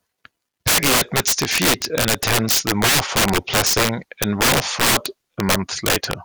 Peggy admits defeat and attends their more formal blessing in Walford a month later.